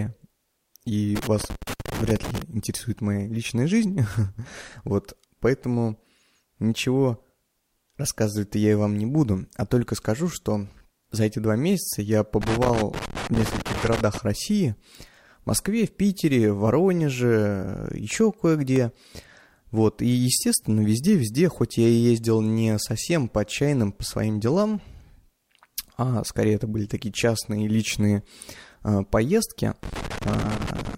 и вас вряд ли интересует моя личная жизнь. вот, поэтому ничего рассказывать я вам не буду, а только скажу, что за эти два месяца я побывал в нескольких городах России, в Москве, в Питере, в Воронеже, еще кое-где – вот, и, естественно, везде-везде, хоть я и ездил не совсем по чайным, по своим делам, а скорее это были такие частные личные э, поездки, э,